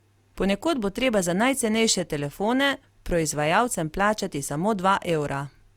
Ponekod bo treba za najcenejše telefone proizvajalcem plačati samo dva evra.